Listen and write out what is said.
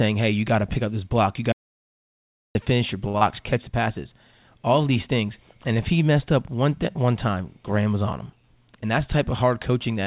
saying, hey, you got to pick up this block. You got finish your blocks, catch the passes, all these things. And if he messed up one, th- one time, Graham was on him. And that's the type of hard coaching